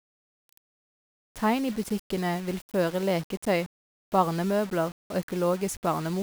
Tiny-butikkene vil føre leketøy, barnemøbler og økologisk barnemote.